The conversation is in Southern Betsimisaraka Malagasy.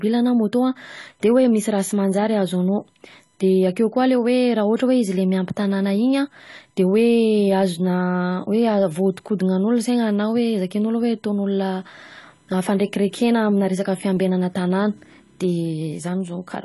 tomobilina na moto an, de hoe misy raha sy manjary hahazo anao, de akeo koa ilay hoe: raha ohatra hoe: izy ilay miambin-tanàna iny an, de hoe azona hoe voahodikodinan’olona ny sainany na hoe zakain’olona hoe ataon’olona fandrekerekena aminà resaka fiambenana tanàna de zany zao karaha